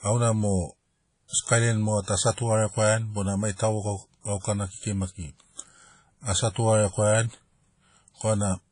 auna mo skailain moga tu asi a tugalekwaiani bona mai tau gau- gaukana kekei maki as a tugarekwaiani korana